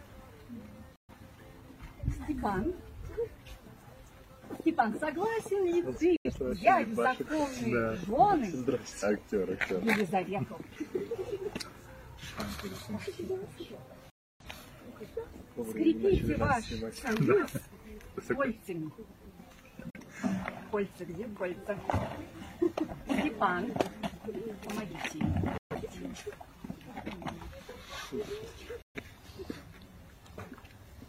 Степан. Степан, согласен ли ты взять законные да. жены? Здравствуйте. Актер, актер. Елизавету. Скрепите ваш союз да. кольцами. Кольца, где кольца? Степан. Помогите ей.